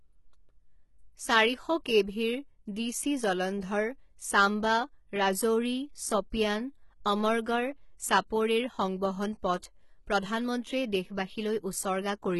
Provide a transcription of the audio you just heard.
চাৰি শ কেভিৰ ডি চি জলন্ধৰ ছাম্বা ৰাজৌৰি ছপিয়ান অমৰগড় সাপোড়ে ৰ সংবহন পথ প্ৰধানমন্ত্ৰীয়ে দেশবাসীলৈ উচৰ্গা